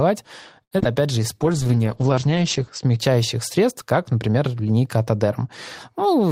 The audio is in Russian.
это, опять же, использование увлажняющих, смягчающих средств, как, например, линейка Атодерм. Ну,